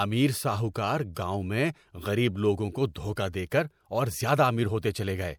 امیر ساہوکار گاؤں میں غریب لوگوں کو دھوکہ دے کر اور زیادہ امیر ہوتے چلے گئے۔